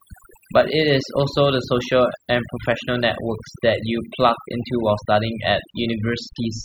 but it is also the social and professional networks that you plug into while studying at universities